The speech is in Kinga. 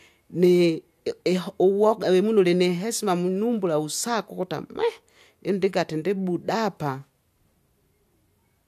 ni iho- uwoga wemunu ulinihesima munumula usaka ukuta indigate ndibuda apa,